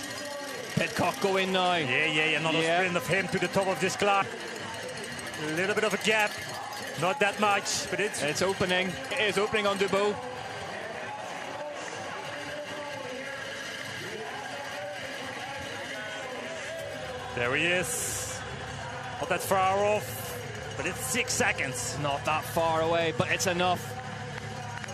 Adcock going now. Yeah, yeah, yeah. Another yeah. sprint of him to the top of this climb. A little bit of a gap. Not that much, but it's... It's opening. It is opening on Dubau. There he is. Not that far off, but it's six seconds. Not that far away, but it's enough.